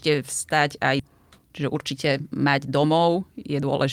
ešte vstať a Čiže určite mať domov je